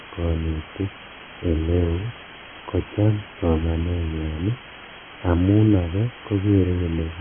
konetik eleo kocham somanenywan ii amun aje kokere kole